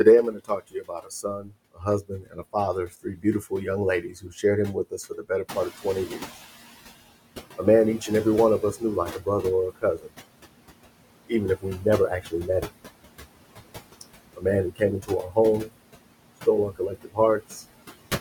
Today, I'm going to talk to you about a son, a husband, and a father of three beautiful young ladies who shared him with us for the better part of 20 years. A man each and every one of us knew like a brother or a cousin, even if we never actually met him. A man who came into our home, stole our collective hearts,